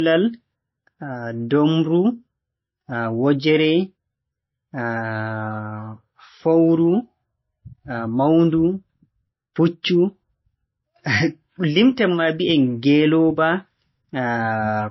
taway ko woodi teewu